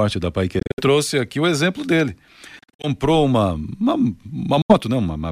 da Pai Querer, trouxe aqui o exemplo dele. Comprou uma, uma, uma moto, né? uma, uma